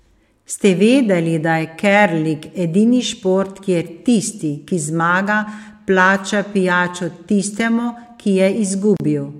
Ste vedeli, da je kerling edini šport, kjer tisti, ki zmaga, plača pijačo tistemu, ki je izgubil?